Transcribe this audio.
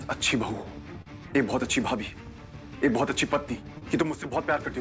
अच्छी बहू हो एक बहुत अच्छी भाभी एक बहुत अच्छी पत्नी कि तुम मुझसे बहुत प्यार करती